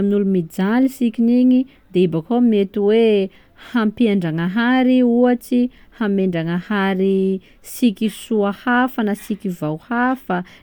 amin'olo mijaly sikin'igny de bakô mety hoe hampian-Dragnahary iha ohatsy, hamean-Dragnahary siky soa hafa na siky vao hafa